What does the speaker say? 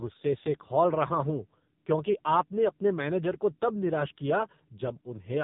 गुस्से से खौल रहा हूँ क्योंकि आपने अपने मैनेजर को तब निराश किया जब उन्हें